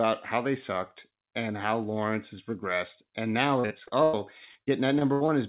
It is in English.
about how they sucked and how Lawrence has progressed, and now it's oh, getting that number one is